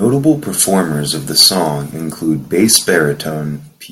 Notable performers of the song include bass-baritone